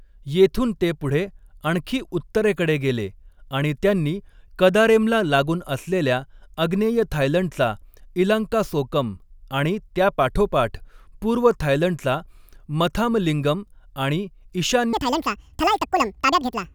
येथून ते पुढे आणखी उत्तरेकडे गेले आणि त्यांनी कदारेमला लागून असलेल्या आग्नेय थायलंडचा इलांकासोकम आणि त्यापाठोपाठ पूर्व थायलंडचा मथामलिंगम आणि ईशान्य थायलंडचा थलायतक्कोलम ताब्यात घेतला.